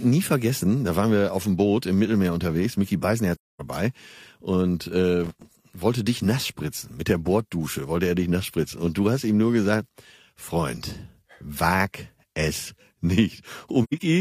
nie vergessen, da waren wir auf dem Boot im Mittelmeer unterwegs, Mickey Beisenherz dabei und äh, wollte dich nass spritzen. Mit der Borddusche wollte er dich nass spritzen. Und du hast ihm nur gesagt, Freund, wag es nicht. Und Mickey